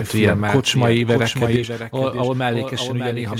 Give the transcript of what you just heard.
filmet, ilyen kocsmai verekedés, ahol, ahol mellékesen ugye néha